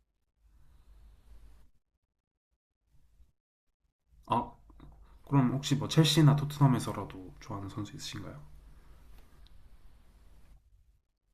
아, 그럼 혹시 뭐 첼시나 토트넘에서라도 좋아하는 선수 있으신가요?